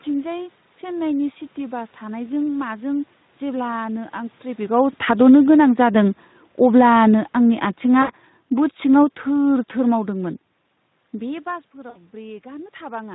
उनथिंजाय चेन्नाइनि city bus थानायजों माजों जेब्लानो आं ट्रेफिकाव थाद'नो गोनां जादों, अब्लानो आंनि आथिङा बुट सिङाव थोर थोर मावदोंमोन। बे बासफोराव ब्रेकआनो थाबाङा।